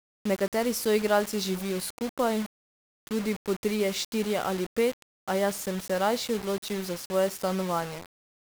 Nekateri soigralci živijo skupaj, tudi po trije, štirje ali pet, a jaz sem se rajši odločil za svoje stanovanje.